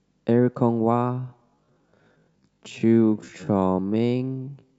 Er Kwong Wah Chew Chor Meng